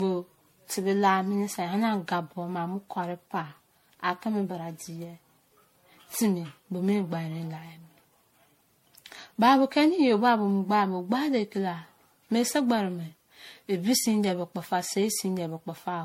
bo tibi la mini se, ini angabuo ma mo kori pa. A kimi bra digha timi bo mi mobai erein la emi. Ba bo keni iye o ba bo mo gbamo. ogba de ke la, misi gba erien me. Ebi sin de bo kpo fa. Seinsin de bo kpo fa